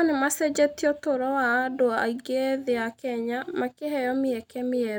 nĩ macenjetie ũtũũro wa andũ aingĩ ethĩ a Kenya, makĩheo mĩeke mĩerũ.